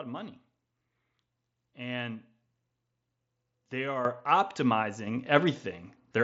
of money. And they are optimizing everything their